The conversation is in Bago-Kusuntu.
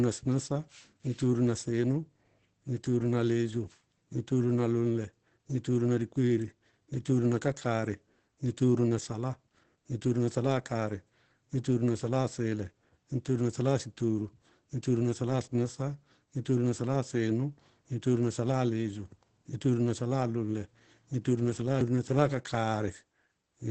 na sɩnásá, ŋɩtooro na sɩɩnʋ, ŋɩtooro na lɩɩdzʋ, ŋɩtooro na lʋŋlɛ, ŋɩtooro na dikpeere, ŋɩtooro na kákaarɩ, ŋɩtooro na saláa, ŋɩtooro na saláa kákaarɩ, ŋɩtooro na saláa sɩɩlɛ, ŋɩtooro na saláa sɩtooro, ŋɩtooro na saláa sɩnásá, ŋɩtooro na saláa sɩɩnʋ, ŋɩtooro na saláa lɩɩdzʋ, ŋɩtooro na saláa lʋŋlɛ, ŋɩtooro na saláa dikpeere, ŋɩtooro na saláa kákaarɩ,